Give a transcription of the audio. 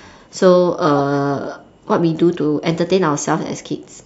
so err what we do to entertain ourselves as kids